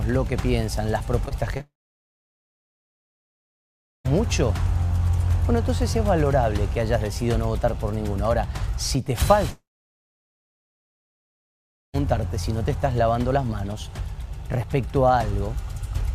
lo que piensan, las propuestas que mucho, bueno, entonces es valorable que hayas decidido no votar por ninguno. Ahora, si te falta preguntarte si no te estás lavando las manos respecto a algo